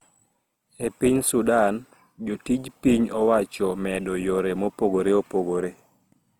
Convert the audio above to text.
E piny Sudan, jotij piny owacho omedo yore mopogore opogore